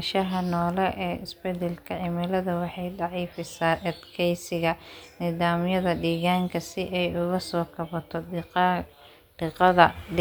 duwanaanshaha noole ee isbedelka cimiladu waxay daciifisaa adkeysiga nidaamyada deegaanka si ay uga soo kabato diiqada